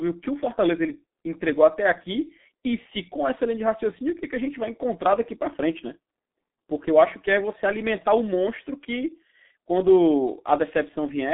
o que o Fortaleza ele entregou até aqui e se com essa linha de raciocínio o que, que a gente vai encontrar daqui para frente, né? Porque eu acho que é você alimentar o monstro que quando a decepção vier